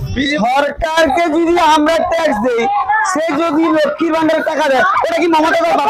সরকারকে যদি আমরা ট্যাক্স দেই সে যদি লক্ষ্মীর ভান্ডারের টাকা দেয় ওটা কি মমতা বাপের